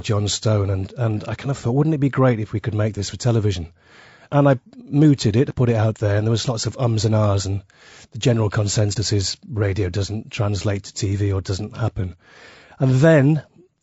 John Stone, and and I kind of thought, wouldn't it be great if we could make this for television? And I mooted it, put it out there, and there was lots of ums and ahs, and the general consensus is radio doesn't translate to TV or doesn't happen. And then